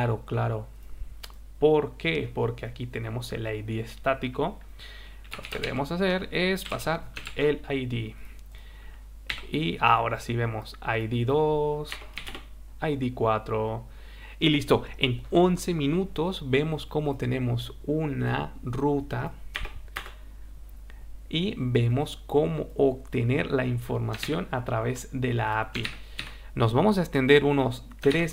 claro. ¿Por qué? Porque aquí tenemos el ID estático. Lo que debemos hacer es pasar el ID. Y ahora sí vemos ID 2, ID 4. Y listo, en 11 minutos vemos cómo tenemos una ruta y vemos cómo obtener la información a través de la API. Nos vamos a extender unos 3